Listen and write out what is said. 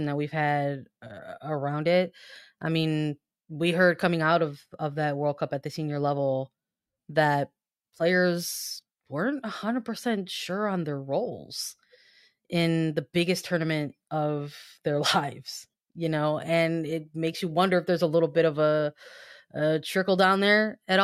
that we've had uh, around it. I mean, we heard coming out of of that World Cup at the senior level that players weren't 100% sure on their roles in the biggest tournament of their lives you know, and it makes you wonder if there's a little bit of a, a trickle down there at